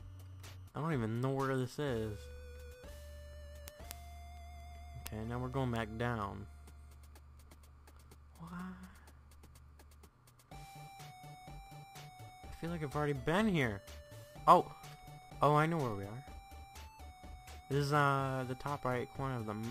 I don't even know where this is. Okay, now we're going back down. What? I feel like I've already been here. Oh! Oh, I know where we are. This is uh, the top right corner of the map,